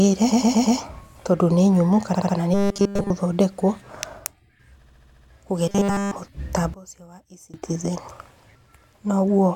ũgĩre, tondũ nĩ nyumu kana nĩĩrĩkĩtie gũthondekwo kũgerera mũtambo ũcio wa eCitizen. Noguo